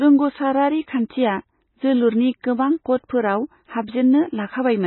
रोंग'सारारि खान्थिया जोलुरनि गोबां क'डफोराव हाबजेन्नो लाखाबायमोन।